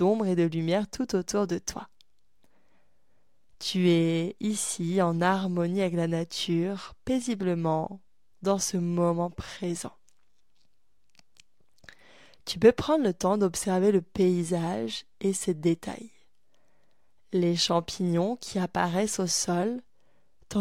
d'ombre et de lumière tout autour de toi. Tu es ici en harmonie avec la nature, paisiblement, dans ce moment présent. Tu peux prendre le temps d'observer le paysage et ses détails. Les champignons qui apparaissent au sol,